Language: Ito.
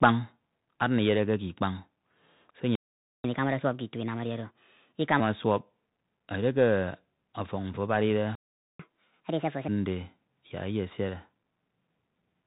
adin iyeneke kikpañ se nnyin ikamade adin inam ƙitu edi oro. Ikama suọp edi eke ọfọñ mfo abari de edj se ofo esinde yak eyi esiene